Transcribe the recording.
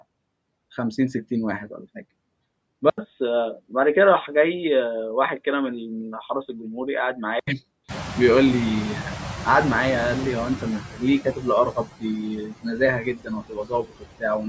50 60 واحد ولا حاجه بس آه، بعد كده راح جاي آه، واحد كده من حرس الجمهوري قاعد معايا بيقول لي آه، قعد معايا قال لي هو انت م- ليه كاتب لأرغب دي نزاهة جدا وهتبقى ظابط وبتاع وانا